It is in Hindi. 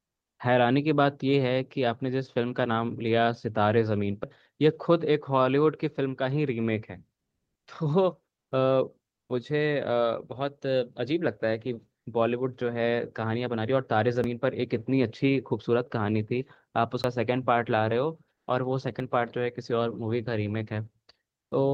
हैरानी की बात यह है कि आपने जिस फिल्म का नाम लिया सितारे ज़मीन पर यह खुद एक हॉलीवुड की फिल्म का ही रीमेक है तो अ, मुझे अ, बहुत अजीब लगता है कि बॉलीवुड जो है कहानियां बना रही है और तारे जमीन पर एक इतनी अच्छी खूबसूरत कहानी थी आप उसका सेकंड पार्ट ला रहे हो और वो सेकंड पार्ट जो है किसी और मूवी का रीमेक है तो